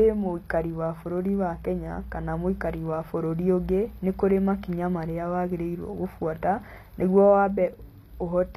mũikari wa bũrũri wa Kenya kana mũikari wa bũrũri ũngĩ, nĩ kũrĩ makinya marĩa wagĩrĩirwo gũbuata nĩguo wambe ũhote